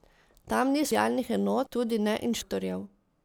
Tam ni specialnih enot, tudi ne inštruktorjev.